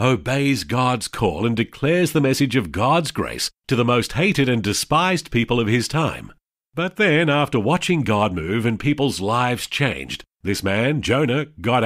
obeys God's call and declares the message of God's grace to the most hated and despised people of his time. But then, after watching God move and people's lives changed, this man, Jonah, got